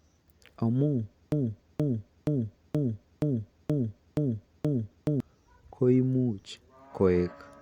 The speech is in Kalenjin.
amuun koimuuch koek